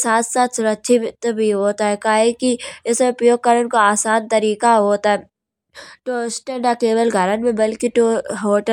साथ साथ सुरक्षित भी होत है। कय कि इसे उपयोग करन को आसान तरीका होत है। टोस्टर न केवल घरन में बल्कि